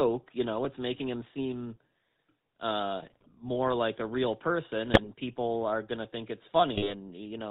joke, you know, it's making him seem, uh, more like a real person and people are going to think it's funny. And, you know,